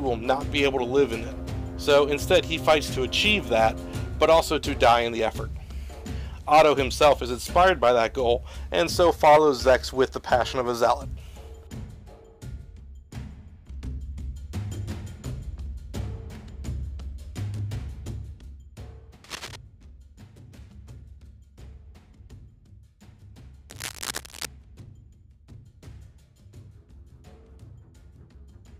will not be able to live in it. So instead, he fights to achieve that, but also to die in the effort. Otto himself is inspired by that goal, and so follows Zechs with the passion of a zealot.